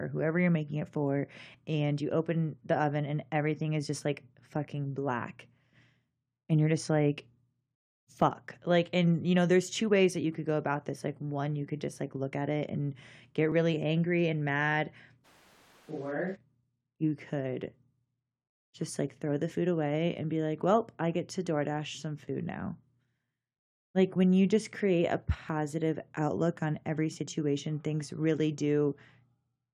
or whoever you're making it for. And you open the oven and everything is just like fucking black. And you're just like, fuck like and you know there's two ways that you could go about this like one you could just like look at it and get really angry and mad or you could just like throw the food away and be like, well, I get to DoorDash some food now. Like when you just create a positive outlook on every situation, things really do